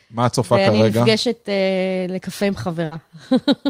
מה את צופה כרגע? ואני נפגשת uh, לקפה עם חברה.